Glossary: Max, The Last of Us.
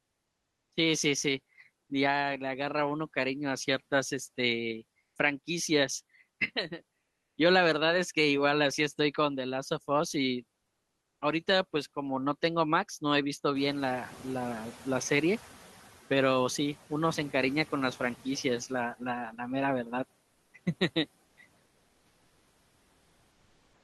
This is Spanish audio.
Sí, sí, sí. Ya le agarra uno cariño a ciertas, este, franquicias. Yo la verdad es que igual así estoy con The Last of Us y ahorita pues como no tengo Max, no he visto bien la, la, la serie, pero sí, uno se encariña con las franquicias, la, la, la mera verdad.